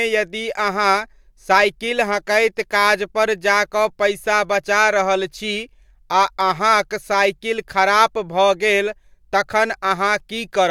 यदि अहाँ साइकिल हँकैत काजपर जा कऽ पैसा बचा रहल छी आ अहाँक साइकिल खराप भऽ गेल तखन अहाँ की